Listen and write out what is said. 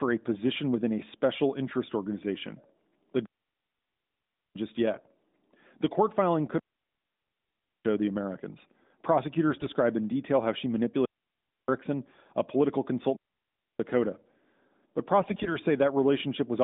for a position within a special interest organization. The just yet. The court filing could show The Americans. Prosecutors describe in detail how she manipulated Erickson, a political consultant Dakota. But prosecutors say that relationship was